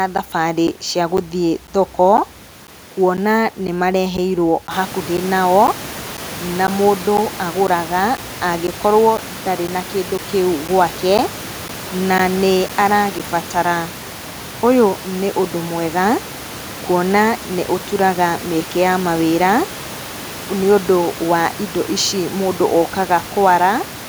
thabari cia gũthiĩ thoko, kuona nĩ mareheirwo hakuhĩ nao. Na mũndũ agũraga angĩkorwo ndarĩ na kĩndũ kĩu gwake, na nĩ aragĩbatara. Ũyũ nĩ ũndũ mwega, kuona nĩ ũturaga mĩeke ya mawĩra, nĩ ũndũ wa indo ici mũndũ okaga kwara,